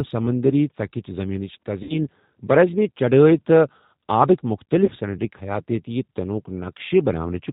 سمنٛدری ژَکِچ زٔمیٖنِچ تزیٖن، براعظمی چڑٲے، تہٕ آبٕکۍ مُختٔلِف سرٛنیٚرُک حیاتیٲتی تنوع ہُک نقشہٕ بناونٕچہ